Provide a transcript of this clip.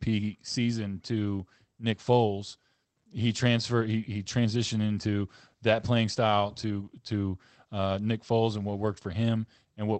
MVP season to Nick Foles. He transferred. he, he transitioned into that playing style to to uh, Nick Foles and what worked for him and what